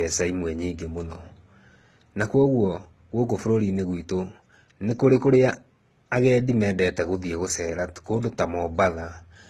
mbeca imwe nyingĩ mũno. Na kwoguo gũkũ bũrũri-inĩ gwitũ nĩ kũrĩ kũrĩa agendi meendete gũthiĩ gũcera. Ti kũndũ ta Mombatha,